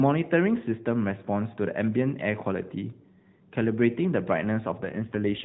monitoring system responds to the ambient air quality calibrating the brightness of the installation